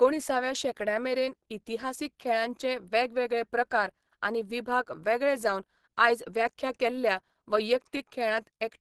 एकुणिसाव्या शेंकड्यामेरेन इतिहासीक खेळांचे वेगवेगळे प्रकार आनी विभाग वेगळे जावन आयज व्याख्या केल्ल्या वैयक्तीक खेळांत